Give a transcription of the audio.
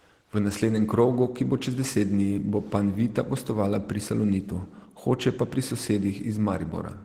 V naslednjem krogu, ki bo čez deset dni, bo Panvita gostovala pri Salonitu, Hoče pa pri sosedih iz Maribora.